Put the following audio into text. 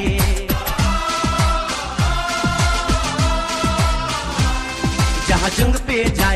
जहाँ जंग पे जाए